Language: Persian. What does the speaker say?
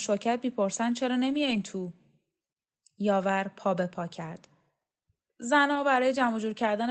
شوکت میپرسند چرا نمیایین تو؟ یاور پا به پا کرد. زنها برای جمع جور کردن